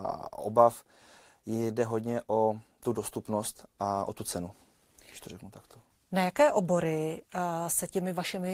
a obav jde hodně o tu dostupnost a o tu cenu, když to řeknu takto. Na jaké obory se těmi vašimi